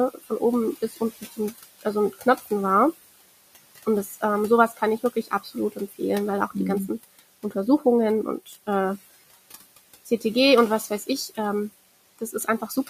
von oben bis unten zum, also mit Knöpfen war. Und das, ähm, sowas kann ich wirklich absolut empfehlen, weil auch mhm. die ganzen Untersuchungen und äh, CTG und was weiß ich, ähm, das ist einfach super